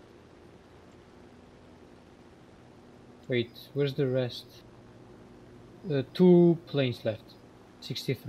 Wait, where's the rest? Uh, two planes left. 63.